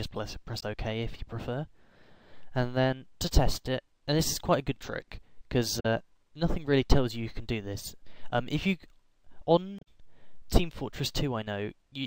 just press, press OK if you prefer. And then to test it, and this is quite a good trick because uh, nothing really tells you you can do this. Um, if you on Team Fortress 2, I know you,